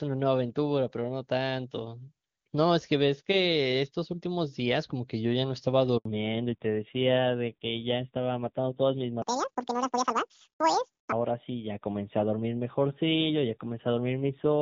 una nueva aventura, pero no tanto. No, es que ves que estos últimos días como que yo ya no estaba durmiendo y te decía de que ya estaba matando todas mis materias porque no las podía salvar. Pues ahora sí, ya comencé a dormir mejorcillo, ya comencé a dormir mis